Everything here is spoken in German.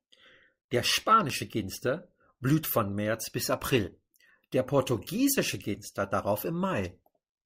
Der Spanische Ginster blüht von März bis April, der Portugiesische Ginster darauf im Mai.